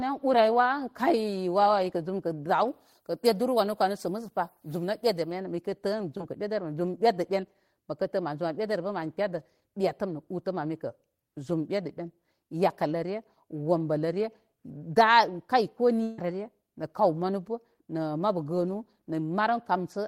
ən ur ay wa mən kay a wo ay kə zum kə gaw kə ɓeduru wanu kanə sə məsəpa. Zum nə bedəben mikətə mən zum a ɓedərə bə mən kpedə. Betəm nə utəm ami kə zum ɓedəɓen. Yakələre wombələre da kay ko niyarə re nə kaw manu bə nə manu gənu nə marəm kam sə